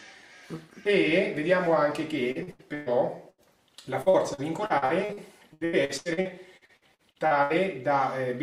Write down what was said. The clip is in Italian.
E vediamo anche che però la forza vincolare deve essere tale da eh,